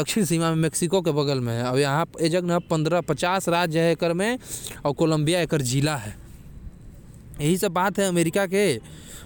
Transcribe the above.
दक्षिण सीमा म मेक्सिको हवे। एकर राजधानी कॉलोम्बिया